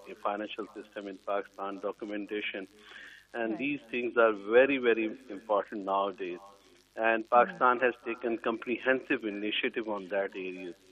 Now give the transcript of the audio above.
a financial system in Pakistan documentation. And right. these things are very, very important nowadays. And Pakistan has taken comprehensive initiative on that area.